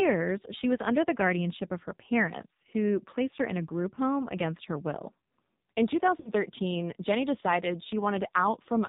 years she was under the guardianship of her parents, who placed her in a group home against her will. In 2013, Jenny decided she wanted out from